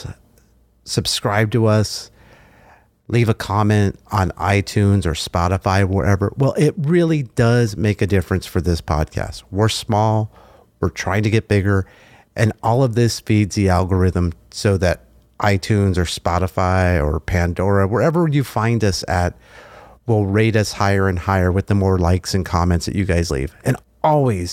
subscribe to us, leave a comment on iTunes or Spotify, wherever. Well, it really does make a difference for this podcast. We're small, we're trying to get bigger, and all of this feeds the algorithm so that iTunes or Spotify or Pandora, wherever you find us at, will rate us higher and higher with the more likes and comments that you guys leave. And always,